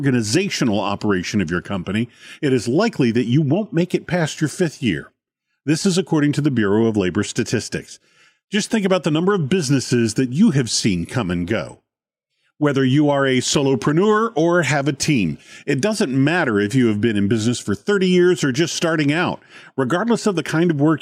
organizational operation of your company, it is likely that you won't make it past your fifth year. This is according to the Bureau of Labor Statistics. Just think about the number of businesses that you have seen come and go. Whether you are a solopreneur or have a team, it doesn't matter if you have been in business for 30 years or just starting out. Regardless of the kind of work